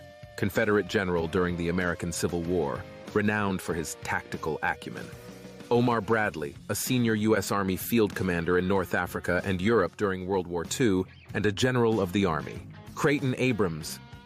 Confederate general during the American Civil War, renowned for his tactical acumen. Omar Bradley, a senior U.S. Army field commander in North Africa and Europe during World War II and a general of the Army. Creighton Abrams,